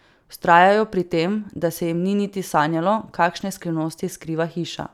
Vztrajajo pri tem, da se jim ni niti sanjalo, kakšne skrivnosti skriva hiša.